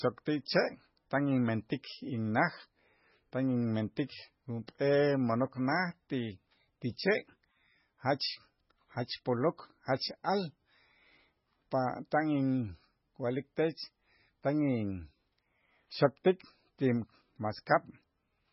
xokti' che' tan inmentik innaj tan inmentik junp'ee mo'nok naj ti ti che' jach jach polok jach al, pa tan inwa'lik tech tan inxokt'ik tinmaskab'